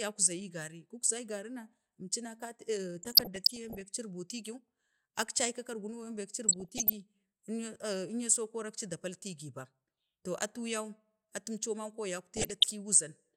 yakzayi ee gari, kuk zawil gari, na əmci na cati ee, takaddatki bembe əkeir butigi, əkcaiku kargun bembe alir butigi enya, enya so oh akci da paltigi bam, to atu yan əmco manko yaktee ɗatki wuzan,